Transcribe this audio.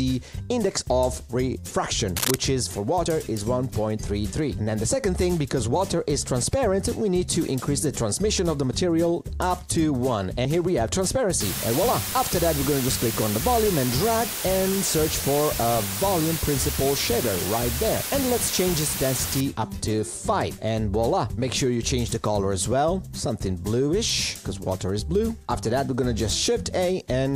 the index of refraction, which is for water is 1.33. And then the second thing, because water is transparent, we need to increase the transmission of the material up to 1. And here we have transparency. And voila! After that, we're gonna just click on the volume and drag and search for a volume principal shader right there. And let's change its density up to 5. And voila! Make sure you change the color as well, something bluish, because water is blue. After that, we're gonna just Shift A and